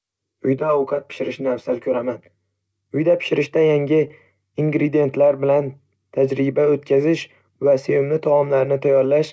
Uyda ovqat pishirishni afzal ko'raman. Uyda pishirishda yangi ingredientlar bilan tajriba o'tkazish va sevimli taomlarimni tayyorlash